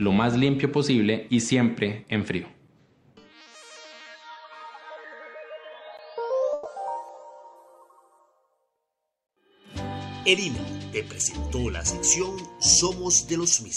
lo más limpio posible y siempre en frío. Erina te presentó la sección Somos de los